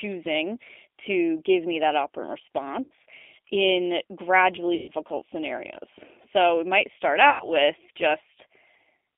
choosing to give me that operant response in gradually difficult scenarios. So it might start out with just